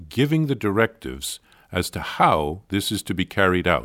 giving the directives as to how this is to be carried out.